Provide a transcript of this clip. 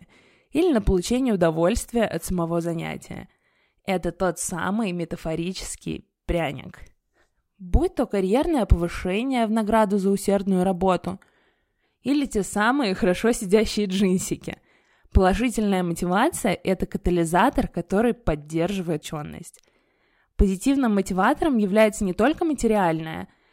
или на получении удовольствия от самого занятия. Это тот самый метафорический пряник. Будь то карьерное повышение в награду за усердную работу или те самые хорошо сидящие джинсики – Положительная мотивация – это катализатор, который поддерживает увлеченность. Позитивным мотиватором является не только материальное,